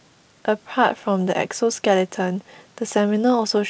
apart from the exoskeleton the seminar also